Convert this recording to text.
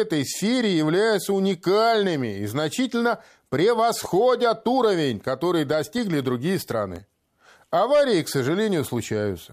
этой сфере являются уникальными и значительно превосходят уровень, который достигли другие страны. Аварии, к сожалению, случаются.